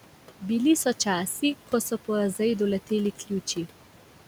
Bili so časi, ko so po razredu leteli ključi.